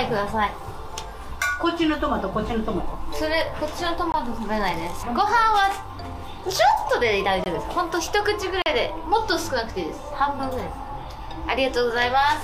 くださいこっちのトマトこっちのトマトそれこっちのトマト食べないですご飯はちょっとで大丈夫ですほんと一口ぐらいでもっと少なくていいです半分ぐらいですありがとうございます